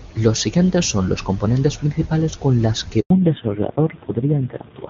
Los siguientes son los componentes principales con las que un desarrollador podría interactuar.